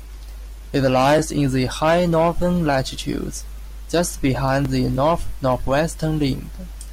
It lies in the high northern latitudes, just behind the north-northwestern limb.